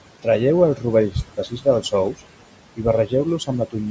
Traieu els rovells de sis dels ous i barregeu-los amb la tonyina